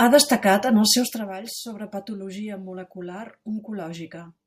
Ha destacat en els seus treballs sobre patologia molecular oncològica.